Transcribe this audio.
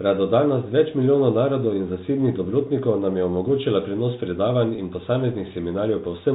Radodarnost več milijonov narodov in zasebnih dobrotnikov nam je omogočila prenos predavanj in posameznih seminarjev po vsem